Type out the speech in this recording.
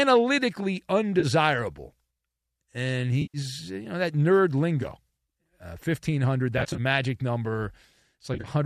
analytically undesirable. And he's, you know, that nerd lingo. Uh, 1,500, that's a magic number. It's like 100